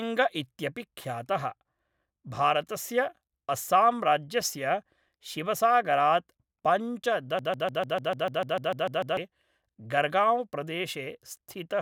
इत्यपि ख्यातः, भारतस्य अस्साम् राज्यस्य शिवसागरात् पञ्चदश गरगाव्ँ प्रदेशे स्थितः